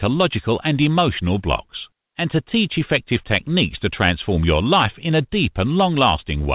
psychological and emotional blocks and to teach effective techniques to transform your life in a deep and long lasting